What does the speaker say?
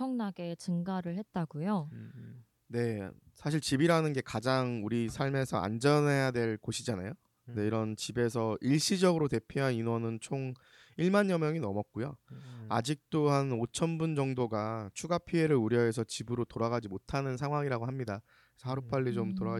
엄청나게 증가를 했다고요. 음, 음. 네, 사실 집이라는 게 가장 우리 삶에서 안전해야 될 곳이잖아요. 네, 이런 집에서 일시적으로 대피한 인원은 총 1만여 명이 넘었고요. 음. 아직도 한 5천 분 정도가 추가 피해를 우려해서 집으로 돌아가지 못하는 상황이라고 합니다. 하루빨리 좀 돌아가실